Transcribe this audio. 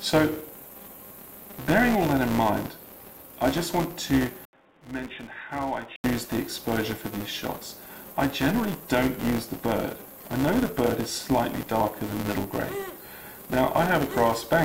So Bearing all that in mind, I just want to mention how I choose the exposure for these shots. I generally don't use the bird. I know the bird is slightly darker than middle grey. Now I have a grass bank